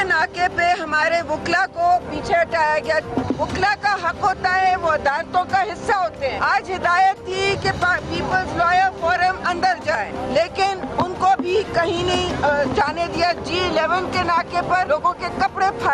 मौके पे हमारे वकला को पीछे हटाया गया वकला का हक होता है वो अदालतों का हिस्सा होते हैं आज हिदायत थी कि पीपल्स लॉयर फोरम अंदर जाए लेकिन उनको भी कहीं नहीं जाने दिया जी इलेवन के नाके पर लोगों के कपड़े